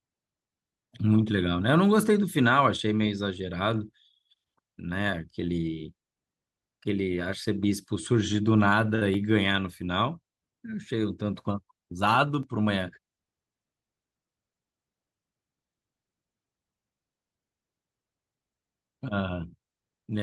Muito legal, né? Eu não gostei do final, achei meio exagerado, né? Aquele, aquele arcebispo surgir do nada e ganhar no final. Eu achei um tanto quanto usado por uma. ah,